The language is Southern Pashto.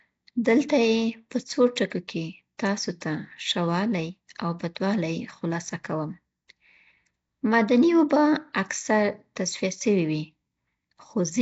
دلته یې په څو ټکو کې تاسو ته ښه والی او بد والی خلاصه کوم. مدني اوبه اکثر تصفیه شوې وي، خو